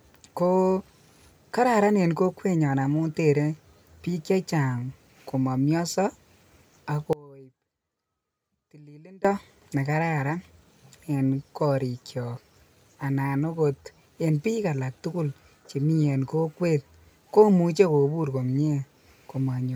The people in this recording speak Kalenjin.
ko kororon en kokwenyo amun terei piik chechang ama mionso akoip nekararan en korik cho anan okot en piik alak tugul en kokwet komuchei kobur komie komanyor